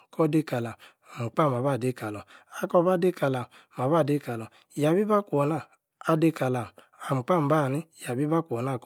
kor-deī-kalam. ahm-kpa maba-dei-kalor. akobah-deīkalom. mabah-dei kalor. yabi-bakwor-nah